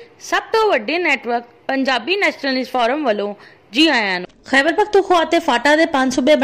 ਸਭ ਤੋਂ ਵੱਡੇ ਨੈਟਵਰਕ ਪੰਜਾਬੀ ਨੈਸ਼ਨਲਿਸਟ ਫੋਰਮ ਵੱਲੋਂ ਜੀ ਆਇਆਂ ਨੂੰ ਖੈਬਰ ਪਖਤੂਖਵਾ ਤੇ ਫਾਟਾ ਦੇ ਪੰਜ ਸੂਬੇ